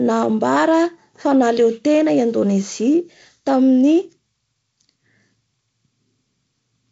Ny volan'olo a Indonesi agny da ny